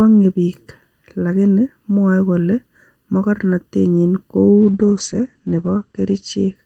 Kwong'e biik lakini mwoe kole mogornotenyin kou dose nebo kerichek